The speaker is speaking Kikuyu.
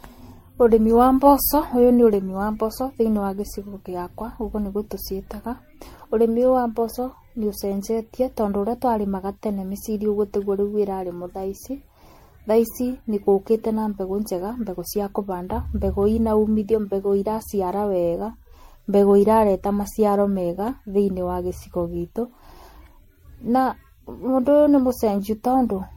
Urĩmĩ wa mboco, ũyũ nĩ ũrĩmĩ wa mboco thĩniĩ wa gĩcĩgo gĩakwa ũgũo nĩgũo tũcĩetaga. Urĩmĩ ũyũ wa mboco nĩ ũcenjetĩe tondũ ũrĩa twarĩmaga tene mĩcĩrĩ ũgũo tĩgũo ũrĩa ĩraremwa thaa ĩcĩ. Thaa ĩcĩ, ngũkĩte na mbegũ njega mbegũ cĩa kũhanda mbegũ ĩna ũmĩthĩo, mbegũ ĩracĩara wega, mbegũ ĩrarehe macĩaro mega thĩĩnĩ wa gĩcĩgo gĩtũ. Na ũndũ ũyũ nĩ mũcenjĩe tondũ